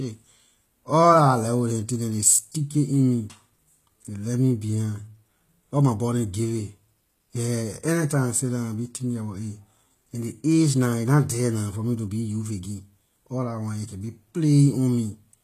all dah level and tin them they stick aay in me they left me behind all my boy neh give it yeah anytime I sit down I be thinking about it and ley age nah aay na there nah for me to be youth again all dah one it can be playing on me